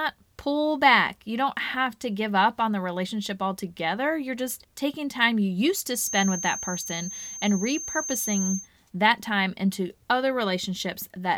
pull back. You don't have to give up on the relationship altogether. You're just taking time you used to spend with that person and repurposing that time into other relationships that